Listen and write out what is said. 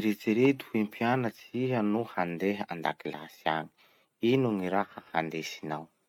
Eritsereto hoe mpianatsy iha no handeha andakilasy agny. Ino gny raha handesinao?